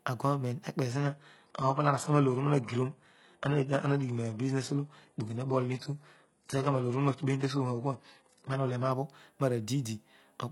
agouenmes tekpe zina or bolo aseghe nalon obho touba nakyrorm uadigin roabuianes olo okpokitaboli atu usors gha nalou obho tonuna ma tuben tesus naghooklla mana adidi